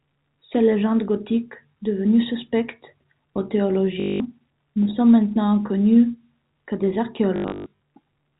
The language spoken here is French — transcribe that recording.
Ces légendes gothiques, devenues suspectes aux théologiens, ne sont maintenant connues que des archéologues.